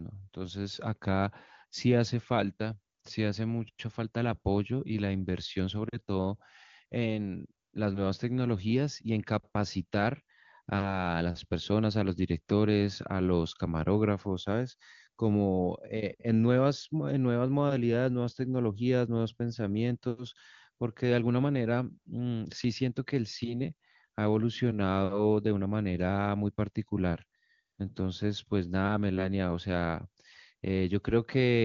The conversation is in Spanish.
Entonces, acá sí hace falta, sí hace mucha falta el apoyo y la inversión, sobre todo en las nuevas tecnologías y en capacitar a las personas, a los directores, a los camarógrafos, ¿sabes? Como eh, en nuevas, mo- en nuevas modalidades, nuevas tecnologías, nuevos pensamientos, porque de alguna manera mm, sí siento que el cine ha evolucionado de una manera muy particular. Entonces, pues nada, Melania, o sea, eh, yo creo que